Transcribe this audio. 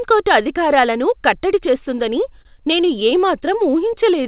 అధికారాలను కట్టడి చేస్తుందని నేను ఏ మాత్రం ఊహించలేదు.